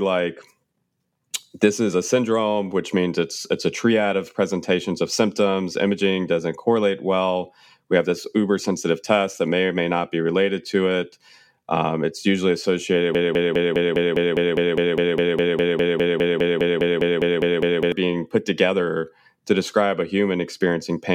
like, this is a syndrome, which means it's it's a triad of presentations of symptoms. Imaging doesn't correlate well. We have this uber sensitive test that may or may not be related to it. Um, it's usually associated being put together to describe a human experiencing pain